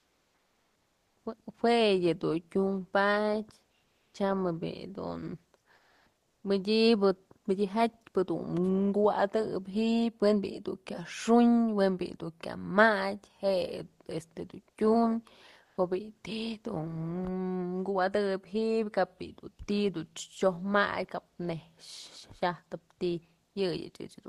Jue yëdun tyunpadyë tyam bi'i yëdun madyëbë madyëjat pëdun kuwa'atëp ji'ib we'en bi'i dun kya xunyë, we'en bi'i du kya matyë je'e este dun tyum ko'o bi'i ti'i dun kuwa'atëp ji'ib kap bi'i du ti'i chyoj madyë kap nej jyatëp ti'i yëyëch